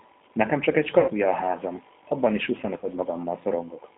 Nekem csak egy skatulya a házam, abban is huszonötödmagammal szorongok,